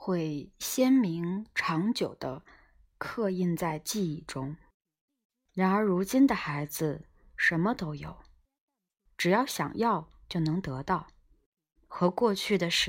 会鲜明、长久地刻印在记忆中。然而，如今的孩子什么都有，只要想要就能得到，和过去的时